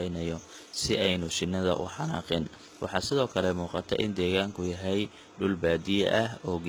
shaqaynayo, si aynu shinnidu u xanaaqin. Waxaa sidoo kale muuqata in deegaanku yahay dhul baadiye ah oo